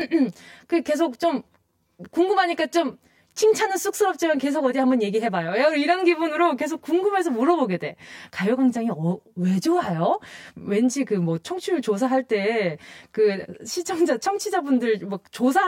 그 계속 좀 궁금하니까 좀 칭찬은 쑥스럽지만 계속 어디 한번 얘기해봐요. 이런 기분으로 계속 궁금해서 물어보게 돼. 가요광장이 어, 왜 좋아요? 왠지 그 뭐 청취율 조사할 때 그 시청자, 청취자분들 막 조사하는